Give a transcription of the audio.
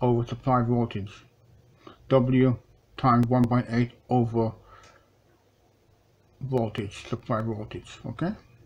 over supply voltage W times 1.8 over voltage supply voltage okay